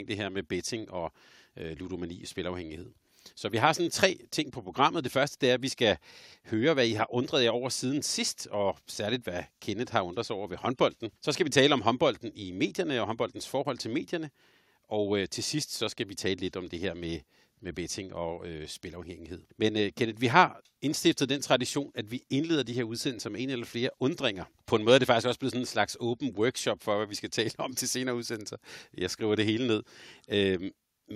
det her med betting og øh, ludomani og spilafhængighed. Så vi har sådan tre ting på programmet. Det første det er, at vi skal høre, hvad I har undret jer over siden sidst, og særligt hvad Kenneth har undret sig over ved håndbolden. Så skal vi tale om håndbolden i medierne og håndboldens forhold til medierne. Og øh, til sidst så skal vi tale lidt om det her med, med betting og øh, spilafhængighed. Men øh, Kenneth, vi har indstiftet den tradition, at vi indleder de her udsendelser med en eller flere undringer. På en måde er det faktisk også blevet sådan en slags open workshop for, hvad vi skal tale om til senere udsendelser. Jeg skriver det hele ned. Øh,